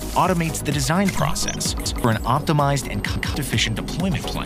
automates the design process for an optimized and cost-efficient deployment